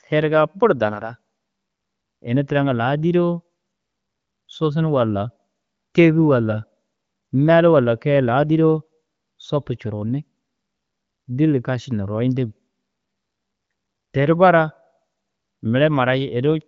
herigaa buru danara ini tira ŋa ladiroo susun walla têgi walla meli walla kee ladiroo sopu curuunni dîlli kašintu royintig. Te ru bara mire mara inuu